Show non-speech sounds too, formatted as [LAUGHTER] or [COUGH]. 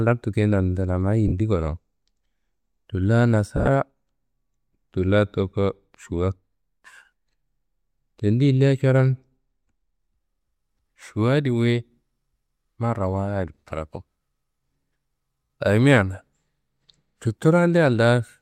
lardu keyendean ndlamma yindi korowo. Tulla Nasara, tulla toko Šuwa. Tendi yindia coron Šuwa adi wuyi marrawayit kraku ayimia [NOISE] cuturondea da